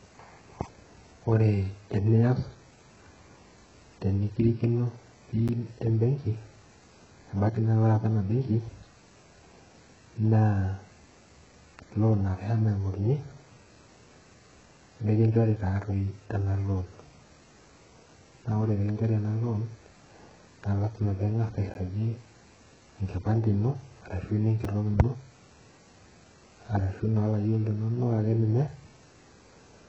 Ore enias tenikirikino pin embenki ebaki na ore aoa enabenki na loan apa ishomo aingorunye nikichori enaloab na ore pekinchori ena loan na lasima pilo aishooyo enkipande ino ashu enenkitok ino arashu na layiok linono na ore